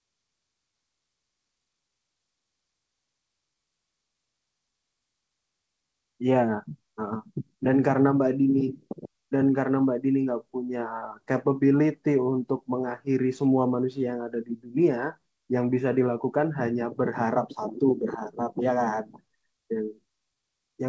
Iya. Heeh. Dan karena Mbak Dini dan karena Mbak Dini nggak punya capability untuk mengakhiri semua manusia yang ada di dunia, yang bisa dilakukan hanya berharap satu, berharap ya kan? Yang, yang